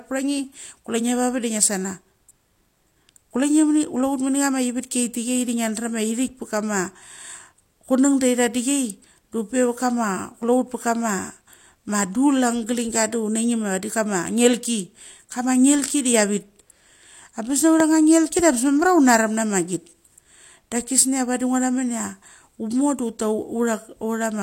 pra nge. Kulenge va vat de ingasana. Kulenge muni, klout muni ama ivatki apai da nga drem ia ithik pakam kunnung da itha diai du u per mut kama, klout pa kama ma du angtha glingga dau nagim ma vadi kama ngelki. Kama ngelki da ia vit. abes na auth ngelki da res mamar ia una ram na ma git dak, kisnia vadi ngathamun ia ut mor du tu arua ma